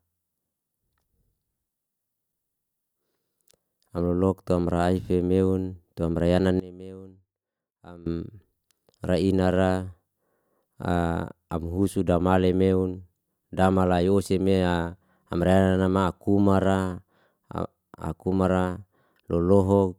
lolok tu amra aife meun, tu amra yayana ne meun amra ina ra amahu suda male meun dama layose mea amra nama kuma ra lolohok,